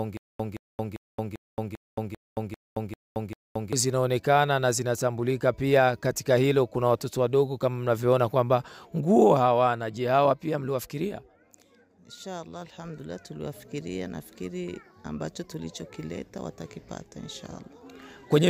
zinaonekana na zinatambulika pia katika hilo. Kuna watoto wadogo kama mnavyoona kwamba nguo hawana. Je, hawa pia mliwafikiria? Inshallah, alhamdulillah, tuliwafikiria. Nafikiri ambacho tulichokileta watakipata inshallah. Kwenye